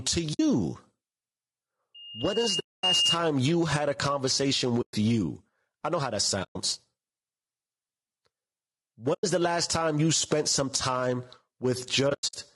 to you. When is the last time you had a conversation with you? I know how that sounds. When is the last time you spent some time with just